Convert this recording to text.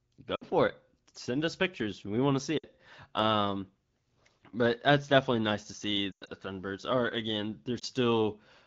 go for it send us pictures. We want to see it. Um, but that's definitely nice to see that the Thunderbirds are again. They're still